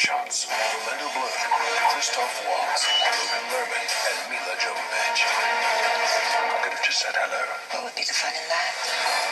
chance. Orlando Bloom, Christoph Waltz, Logan Lerman, and Milla Jovovich. I could have just said hello. What would be the fun in that?